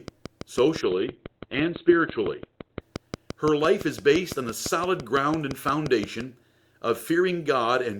socially, and spiritually. Her life is based on the solid ground and foundation of fearing God and